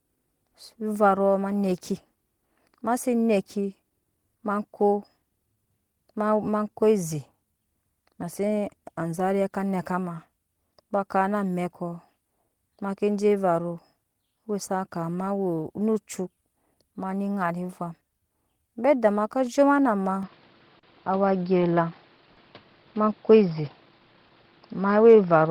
evaru ma neki ma se neki ma ko mako eze ma si azare ka neka ma baka na mekɔ ma zeke je evaru wesakama nucu mane kani evam abe ada ma ka zzhoma a ma awa gelang ma ko eze ama awa evaru ma